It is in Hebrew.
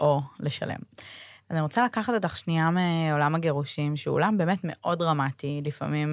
או לשלם. אז אני רוצה לקחת אותך שנייה מעולם הגירושים, שהוא עולם באמת מאוד דרמטי. לפעמים